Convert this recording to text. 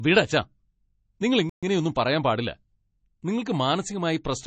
വിടച്ഛാ. നിങ്ങൾ ഇങ്ങനെയൊന്നും പറയാൻ പാടില്ല. നിങ്ങൾക്ക് മാനസികമായി പ്രശ്നം